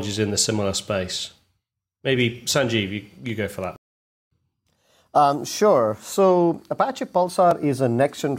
in the similar space? Maybe Sanjeev, you, you go for that Um, sure. So Apache Pulsar is a next